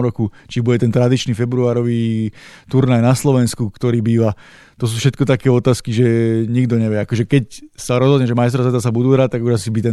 roku, či bude ten tradičný februárový turnaj na Slovensku, ktorý býva to sú všetko také otázky, že nikto nevie. Akože keď sa rozhodne, že majstra sveta sa budú hrať, tak už asi by